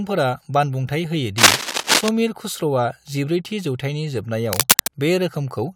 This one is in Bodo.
सुबुंफोरा बानबुंथाइ होयो दि समीर खुस्र'आ 14 थि जौथाइनि जोबनायाव बे रोखोमखौ